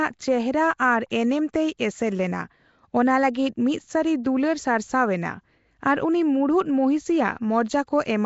ᱪᱮᱦᱨᱟ ᱟᱨ ᱮᱱᱮᱢ ᱛᱮᱭ ᱮᱥᱮᱨ ᱞᱮᱱᱟ; ᱚᱱᱟ ᱞᱟᱹᱜᱤᱫ ᱢᱤᱫ ᱥᱟᱹᱨᱤ ᱫᱩᱞᱟᱹᱲ ᱥᱟᱨᱥᱟᱣ ᱮᱱᱟ ᱟᱨ ᱩᱱᱤ ᱢᱩᱬᱩᱛ ᱢᱚᱦᱤᱥᱤ ᱭᱟᱜ ᱢᱚᱨᱡᱟ ᱠᱚ ᱮᱢᱟᱫ